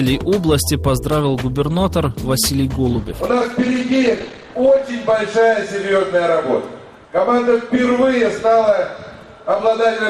области по поздравил губернатор Василий Голубев. У нас впереди очень большая серьезная работа. Команда впервые стала обладателем